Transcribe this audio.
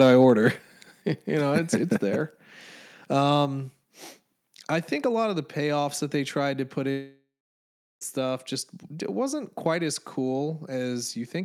Order. you know, it's, it's there. Um, I think a lot of the payoffs that they tried to put in stuff, just it wasn't quite as cool as you think